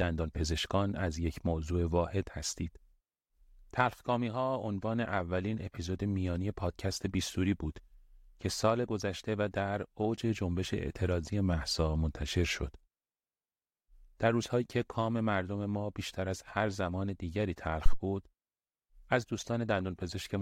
دندان پزشکان از یک موضوع واحد هستید. تلخکامی ها عنوان اولین اپیزود میانی پادکست بیستوری بود که سال گذشته و در اوج جنبش اعتراضی محسا منتشر شد. در روزهایی که کام مردم ما بیشتر از هر زمان دیگری تلخ بود، از دوستان دندان پزشکمون